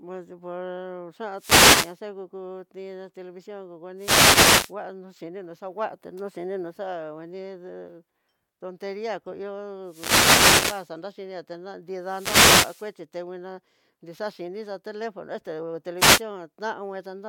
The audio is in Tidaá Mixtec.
Pues, pues xatona xana xakuku, tidá televición kukuni kuando xhin ninó xanguaté, nro xhininó vaní tonteria ku ihó xhikangua xanaxhinriá tená nrida nada kua nguexhité, tenguiná nixaxhinii ta telefono este televición dangui danta